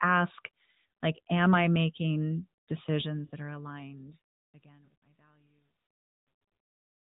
ask like am I making decisions that are aligned again with my values my beliefs,